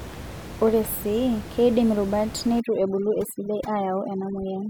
Ore sii, keidim rubat neitu ebulu esidai aayau ena moyian.